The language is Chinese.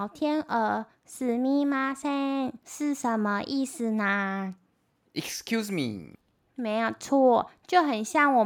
天鹅 e x c u 是什么意思呢？Excuse me。没有错，就很像我